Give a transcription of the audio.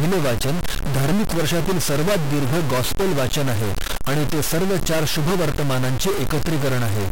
पहिले वाचन धार्मिक वर्षातील सर्वात दीर्घ गॉस्पेल वाचन आहे आणि ते सर्व चार शुभवर्तमानांचे एकत्रीकरण आहे.